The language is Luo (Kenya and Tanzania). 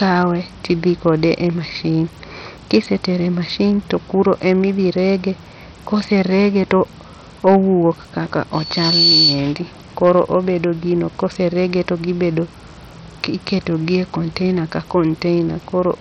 kawe tidhi kode e mashin, kisetere mashin to kuro emidhi rege. Kose rege to owuok kakak ochal niendi. Koro obedo gino, koserege to gibedo iketo gi e container ka container. Koro